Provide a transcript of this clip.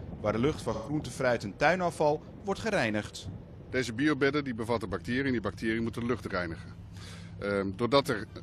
waar de lucht van groente, fruit en tuinafval wordt gereinigd. Deze biobedden die bevatten bacteriën en die bacteriën moeten de lucht reinigen. Ehm, doordat er